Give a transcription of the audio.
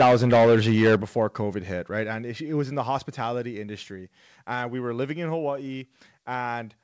$28,000 a year before COVID hit, right? And it, was in the hospitality industry. And we were living in Hawaii and